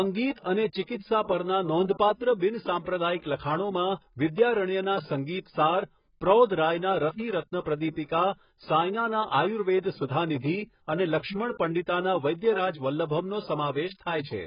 સંગીત અને ચિકિત્સા પરના નોંધપાત્ર બિનસાંપ્રદાયિક લખાણોમાં વિદ્યારણ્યના સંગીતસાર, પ્રૌધ રાયના રતિરત્નપ્રદીપિકા, સાયનાના આયુર્વેદ સુધાનિધિ અને લક્ષ્મણ પંડિતાના વૈદ્યરાજવલ્લભમનો સમાવેશ થાય છે.